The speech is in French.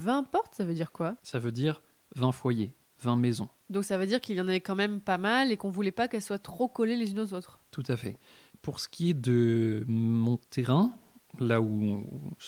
20 portes, ça veut dire quoi Ça veut dire 20 foyers, 20 maisons. Donc ça veut dire qu'il y en avait quand même pas mal et qu'on voulait pas qu'elles soient trop collées les unes aux autres. Tout à fait. Pour ce qui est de mon terrain, là où se